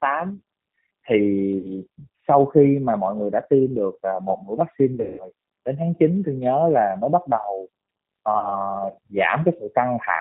8 thì sau khi mà mọi người đã tiêm được ờ, một mũi vaccine rồi đến tháng 9 tôi nhớ là mới bắt ờ, giảm cái sự căng thẳng